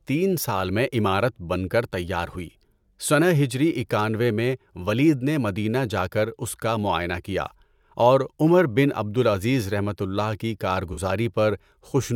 تین سال میں عمارت بن کر تیار ہوئی۔ سنہ ہجری اکانوے میں ولید نے مدینہ جا کر اس کا معائنہ کیا اور عمر بن عبد العزیزؒ کی کارگزاری پر